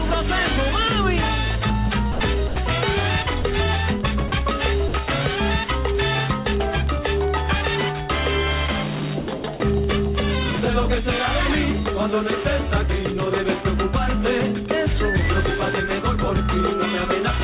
proceso, mami. sé lo que será de mí cuando no estés aquí